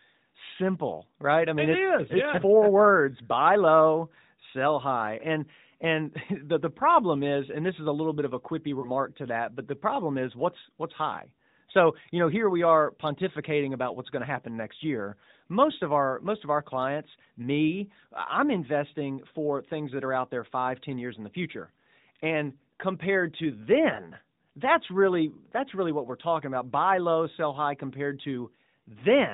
simple, right? I mean, it it's is, it's yeah. four words: buy low, sell high, and and the the problem is, and this is a little bit of a quippy remark to that, but the problem is what's what's high. So you know, here we are pontificating about what's going to happen next year. Most of our most of our clients, me, I'm investing for things that are out there five, ten years in the future, and compared to then, that's really that's really what we're talking about: buy low, sell high, compared to then,